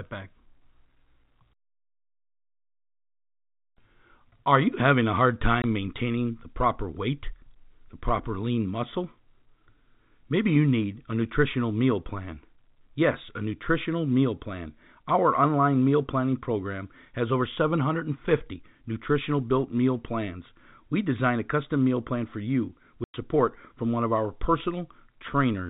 back. Are you having a hard time maintaining the proper weight, the proper lean muscle? Maybe you need a nutritional meal plan Yes, a nutritional meal plan. Our online meal planning program has over 750 nutritional built meal plans. We design a custom meal plan for you with support from one of our personal trainers.